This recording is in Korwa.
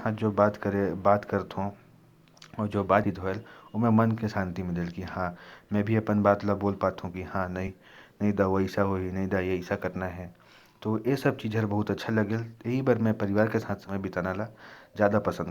रहना ज्यादा पसंद